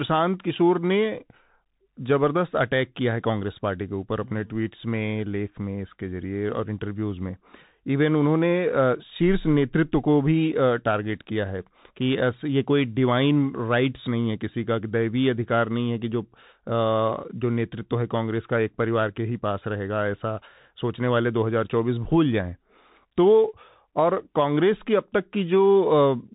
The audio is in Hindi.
प्रशांत किशोर ने ज़बरदस्त अटैक किया है कांग्रेस पार्टी के ऊपर अपने ट्वीट्स में लेख में इसके ज़रिए और इंटरव्यूज़ में इवन उन्होंने शीर्ष नेतृत्व को भी टारगेट किया है कि ये कोई डिवाइन राइट्स नहीं है किसी का दैवीय अधिकार नहीं है कि जो जो नेतृत्व है कांग्रेस का एक परिवार के ही पास रहेगा ऐसा सोचने वाले 2024 भूल जाएं तो और कांग्रेस की अब तक की जो